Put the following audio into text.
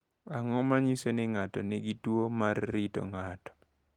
Ang’o ma nyiso ni ng’ato nigi tuwo mar rito ng’ato?